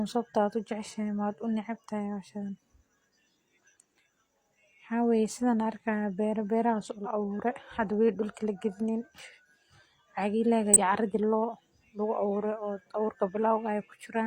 sababta aad u jeceshahay ama u neceb tahay hawshan, waxaa weye sithan arki hayo beera, berahaso aburee, hada weeli dulka la galinin, cagaad la hagajiye caradi lagu aburee o aburka ee ku jiraan,